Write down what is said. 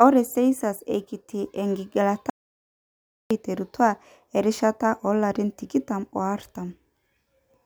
ore seizures eikiti enkigilata oiterutua erishata oolaritin tikitam oartam.